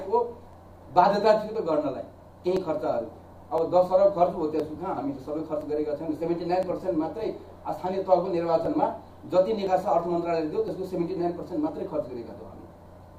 आयोगको बाध्यता थियो त गर्नलाई केही खर्चहरू अब दस अरब खर्च हो त्यसको कहाँ हामी सबै खर्च गरेका छौँ सेभेन्टी नाइन पर्सेन्ट मात्रै स्थानीय तहको निर्वाचनमा जति निकासा अर्थ मन्त्रालयले दियो त्यसको सेभेन्टी नाइन पर्सेन्ट मात्रै खर्च गरेका थियौँ हामी